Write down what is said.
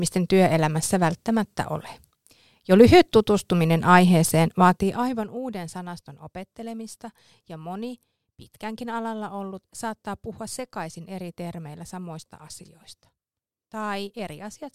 ihmisten työelämässä välttämättä ole. Jo lyhyt tutustuminen aiheeseen vaatii aivan uuden sanaston opettelemista ja moni, pitkänkin alalla ollut, saattaa puhua sekaisin eri termeillä samoista asioista. Tai eri asiat